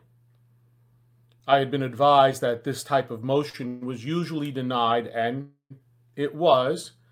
I had been advised that this type of motion was usually denied, and it was,